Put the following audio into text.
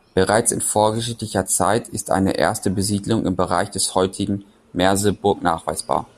Bereits in vorgeschichtlicher Zeit ist eine erste Besiedlung im Bereich des heutigen Merseburg nachweisbar.